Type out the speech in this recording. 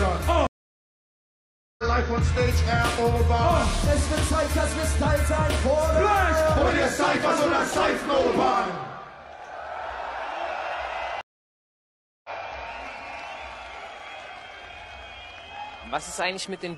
Oh. live von Stage erobern. Oh. Es wird Zeit, dass wir Style zeigen wollen. Flash, wollt ihr Cyphers oder Seifenopern? Was ist eigentlich mit den